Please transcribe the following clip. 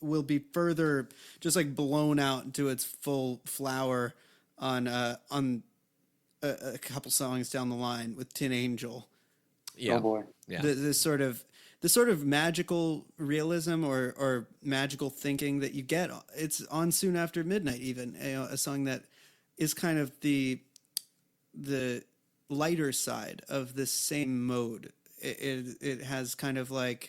will be further just like blown out to its full flower on uh, on a, a couple songs down the line with Tin Angel. Yeah. Oh boy. Yeah. The, the sort of the sort of magical realism or or magical thinking that you get. It's on soon after midnight. Even you know, a song that is kind of the the lighter side of this same mode. It, it, it has kind of like